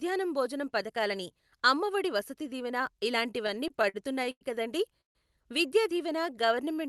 మధ్యాహ్నం భోజనం పథకాలని అమ్మఒడి వసతి దివేన ఇలాంటివన్నీ పడుతున్నాయి కదండి, విద్య దీవెన గవర్నమెంట్